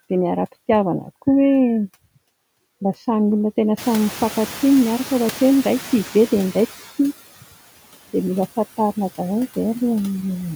dia ny ara-pitiavana koa hoe mba samy olona tena samy mifankatia no miaraka fa tsy hoe ny iray tia be dia ny iray tsy tia, dia mila fantarina daholo izay alohan'ny